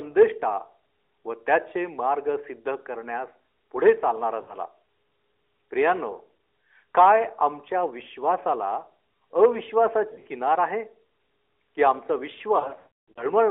संदेष्टा व त्याचे मार्ग सिद्ध करण्यास पुढे चालणारा झाला प्रियांनो काय आमच्या विश्वासाला अविश्वासाची किनार आहे की आमचा विश्वास डळमळणार